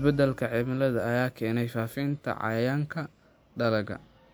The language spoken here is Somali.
Isbeddelka cimilada ayaa keenaya faafitaanka cayayaanka dalagga.